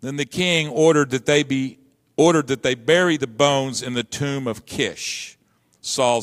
Then the king ordered that they be ordered that they bury the bones in the tomb of Kish, Saul's